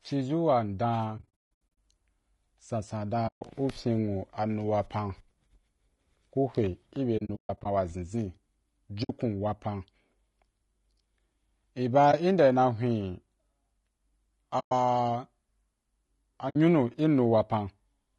ci zu wa ndan san san dan u fyin nwu anu wapan, ku hwe i be nu wapan wa zeinzen juku n wapan, i ba inda i na hwe a nyuru i nu wapan,